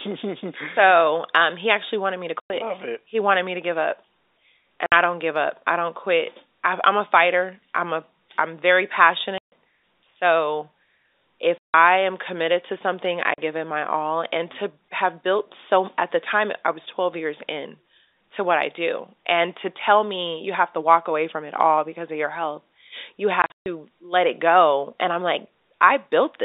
so um, he actually wanted me to quit. Love it. He wanted me to give up, and I don't give up. I don't quit. I, I'm a fighter. I'm a I'm very passionate. So if I am committed to something, I give it my all. And to have built so at the time I was 12 years in to what I do, and to tell me you have to walk away from it all because of your health, you have to let it go. And I'm like, I built